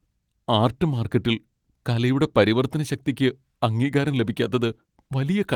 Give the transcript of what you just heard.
art മാർക്കറ്റിൽ കലയുടെ പരിവർത്തന ശക്തിക്ക് അംഗീകാരം ലഭിക്കാത്തത് വലിയ